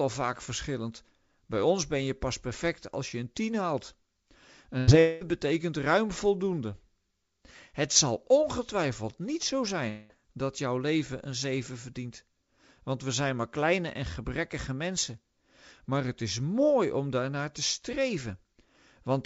al vaak verschillend. Bij ons ben je pas perfect als je een 10 haalt. Een 7 betekent ruim voldoende. Het zal ongetwijfeld niet zo zijn dat jouw leven een 7 verdient want we zijn maar kleine en gebrekkige mensen. Maar het is mooi om daarnaar te streven, want